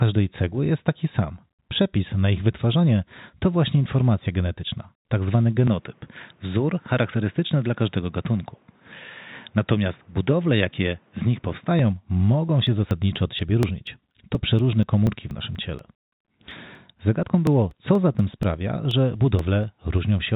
każdej cegły jest taki sam. Przepis na ich wytwarzanie to właśnie informacja genetyczna, tak zwany genotyp, wzór charakterystyczny dla każdego gatunku. Natomiast budowle, jakie z nich powstają, mogą się zasadniczo od siebie różnić. To przeróżne komórki w naszym ciele. Zagadką było, co zatem sprawia, że budowle różnią się